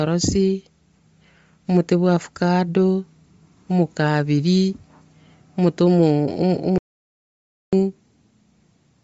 egetorosi, omote bwa afukado, omokaabiri, omote omo- omo- omote